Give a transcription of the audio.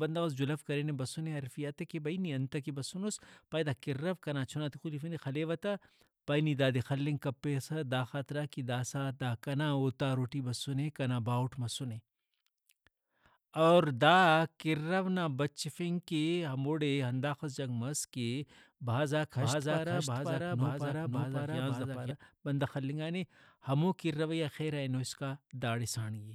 بندغس جُلو کرینے بسُنے ہرفینے ایہان تہ بھئی نی انتکہ بسُنس پائے دا کِرۤو کنا چھناتے خُلیفینے خلیوہ تہ پارے نی دادے خلنگ کپیسہ دا خاطران کہ داسہ دا کنا اوتار ٹی بسُنے کنا باہوٹ مسنے۔ اور دا کِرۤو نا بچفنگ کہ ہموڑے ہنداخس جنگ مس کہ بھازاک ہشت پارہ بھازاک نہہ بھازاک یانزدہ پارہ بندغ خلنگانے ہمو کِرۤوی آ خیر اینو اسکا داڑے سانی اے۔